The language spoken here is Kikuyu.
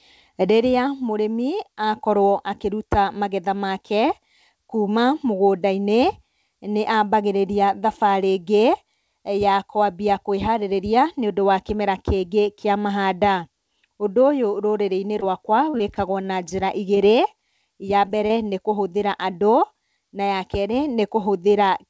Hĩndĩ ĩrĩa mũrĩmi akorwo akĩruta magetha make kuuma mũgũnda-inĩ, nĩ ambagĩrĩria thabarĩ ĩngĩ ya kwambia kwĩharĩrĩria nĩũndũ wa kĩmera kĩngĩ kĩa mahanda. Ũndũ ũyũ rũrĩrĩ-inĩ rũakwa wĩkagwo na njĩra igĩrĩ, ya mbere nĩ kũhũthĩra andũ na ya kerĩ nĩ kũhũthĩra